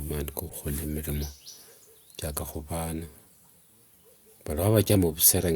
mani kokhukhola milimo. Chaka khuvana, valio vamchama vusera,